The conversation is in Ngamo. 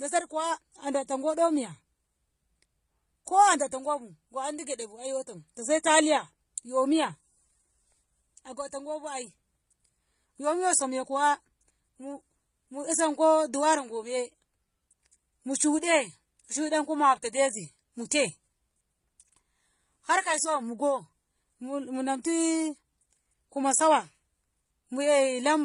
lasarkuwa a datago miya ko a data gobu, go andi gyaɗau bu ai woto ta sai taliya yo miya a gota gobu yomi yosom yakuwa mu- mu isonko duwaro gobiye mushuɗe, mushuɗen koma muhafta dezi mute harkauso mugo munamti kuma sawa mu'e lamba